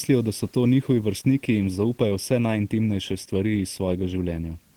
mislijo, da so to njihovi vrstniki, jim zaupajo vse najintimnejše stvari iz svojega življenja.